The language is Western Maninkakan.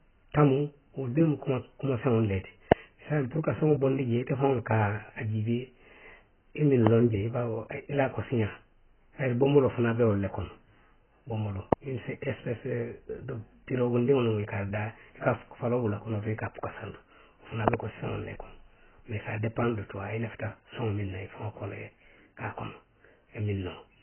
tamoo, wolu bee mu kuma, kuma feŋolu le ti. Saayiŋ puru ka soŋo bondi, jee, ite faŋo le ka a jiibee i ye miŋ loŋ jee baawo, i la a kosiňaa, bayiri bonboloo fanaŋ be wolu le kono, bonboloo se uni esipesi de, piroogindiŋo loŋ i ka a dadaa, i ka faloo bula konoto i ka a puka santo, wo fanaa ka kosi feŋolu le kono. Mee saa depaŋ de tuwa i lafita soŋo miŋ na, i faŋo ka wo le ke a kono, i ye miŋ noo,